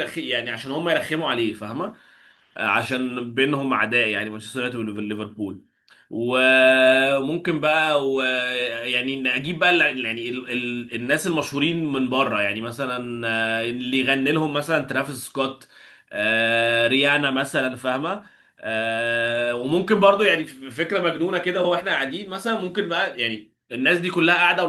يرخي يعني عشان هم يرخموا عليه فاهمه عشان بينهم عداء يعني مانشستر يونايتد وليفربول وممكن بقى و... يعني نجيب بقى ال- يعني ال... ال... الناس المشهورين من بره يعني مثلا آه، اللي يغني لهم مثلا ترافيس سكوت آه، ريانا مثلا فاهمه آه، وممكن برضو يعني فكره مجنونه كده هو احنا قاعدين مثلا ممكن بقى يعني الناس دي كلها قاعده